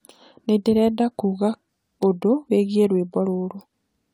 ninderenda kuugaũndu wĩĩgĩe rwĩmbo rũrũ